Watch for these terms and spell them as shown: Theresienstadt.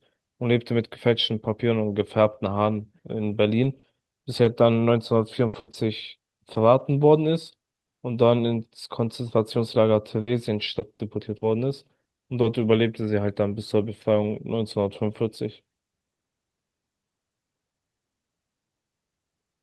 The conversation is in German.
und lebte mit gefälschten Papieren und gefärbten Haaren in Berlin, bis sie halt dann 1944 verraten worden ist und dann ins Konzentrationslager Theresienstadt deportiert worden ist. Und dort überlebte sie halt dann bis zur Befreiung 1945.